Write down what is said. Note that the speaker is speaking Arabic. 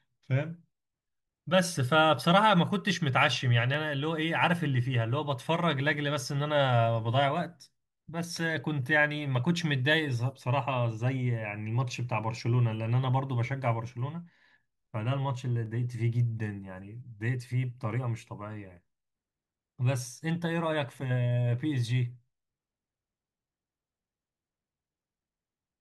فاهم بس فبصراحه ما كنتش متعشم يعني انا اللي هو ايه عارف اللي فيها اللي هو بتفرج لاجل بس ان انا بضيع وقت بس كنت يعني ما كنتش متضايق ز- بصراحه زي يعني الماتش بتاع برشلونه لان انا برضو بشجع برشلونه فده الماتش اللي اتضايقت فيه جدا يعني اتضايقت فيه بطريقه مش طبيعيه يعني بس انت ايه رأيك في بي اس جي